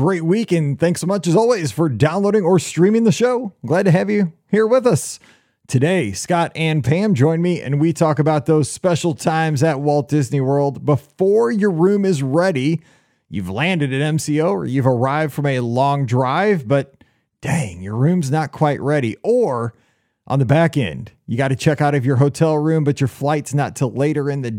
great week, and thanks so much, as always, for downloading or streaming the show. Glad to have you here with us. Today, Scott and Pam join me, and we talk about those special times at Walt Disney World before your room is ready. You've landed at MCO or you've arrived from a long drive, but dang, your room's not quite ready. Or on the back end, you got to check out of your hotel room, but your flight's not till later in the